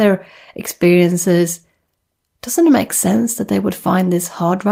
their experiences, doesn't it make sense that they would find this hard